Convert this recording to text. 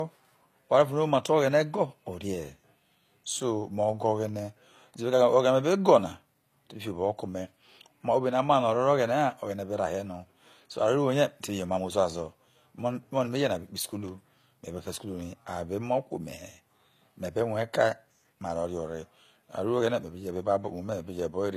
oware ovo noo no wonte ogjene go orie he some ogoghene oghene no mabe gona obi fobhoke ome omaakpobino amana orro oro oghene ha oghene berahie noi so arroriworie mebiyo omam e uzuazo emono meye na abi kpoho isukulu mebe hwa osa isukulu rai a be mo he me be rue kue no aro re ore aruoriwooghene mebeje bo ebabo iu wou me meba je boire